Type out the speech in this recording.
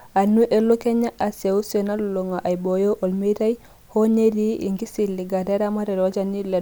anu elo Kenya o seuseu nalulunga aibooyo olmeitai, hoo, netii neeti nkisiligat eramatare olchani elo